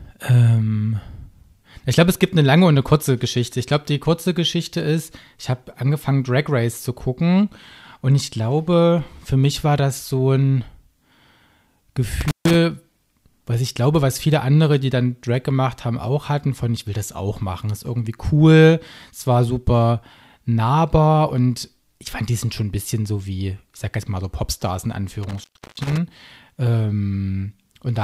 Ähm, ich glaube, es gibt eine lange und eine kurze Geschichte. Ich glaube, die kurze Geschichte ist, ich habe angefangen, Drag Race zu gucken. Und ich glaube, für mich war das so ein Gefühl, was ich glaube, was viele andere, die dann Drag gemacht haben, auch hatten, von ich will das auch machen. Das ist irgendwie cool. Es war super nahbar und ich fand, die sind schon ein bisschen so wie, ich sag jetzt mal so Popstars in Anführungsstrichen. Ähm, und da